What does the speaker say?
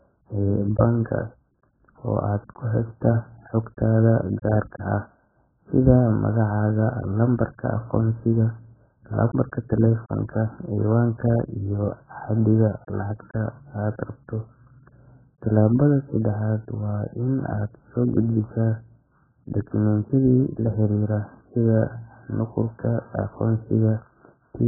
ee bank-ga oo aad ku xustaa xogtaada gaarka ah sida magacaaga, lambarka aqoonsiga, lambarka taleefanka, ciwaanka iyo xaddiga lacagta aad rabto. Tillaabada saddexaad waa in aad soo gudbisaa dukumentiyada la xiriira sida nuqulka aqoonsiga, PIN